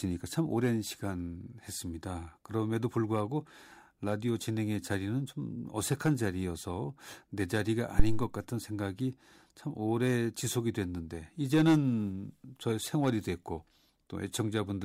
했으니까 참 오랜 시간 했습니다. 그럼에도 불구하고 라디오 진행의 자리는 좀 어색한 자리여서 내 자리가 아닌 것 같은 생각이 참 오래 지속이 됐는데 이제는 저의 생활이 됐고 또 애청자분들과